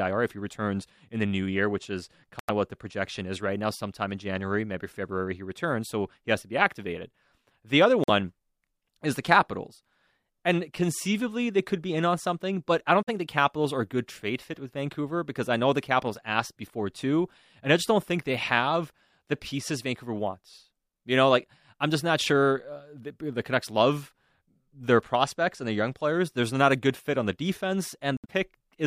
if he returns in the new year, which is kind of what the projection is right now. Sometime in January, maybe February, he returns, so he has to be activated. The other one is the Capitals and conceivably they could be in on something, but I don't think the Capitals are a good trade fit with Vancouver because I know the Capitals asked before too, and I just don't think they have the pieces Vancouver wants. You know, like I'm just not sure uh, the, the Canucks love their prospects and their young players. There's not a good fit on the defense, and pick